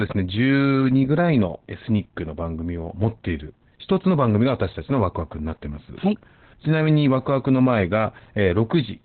ですね12ぐらいのエスニックの番組を持っている一つの番組が私たちのワクワクになってます。はいちなみにワクワクの前が、え6時